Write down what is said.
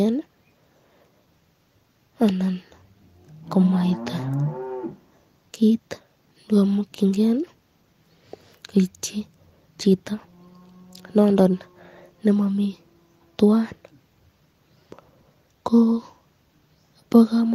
anan komwaita kit nekamemankyiniken koityi chito nondon nemamiten twan ,ko bo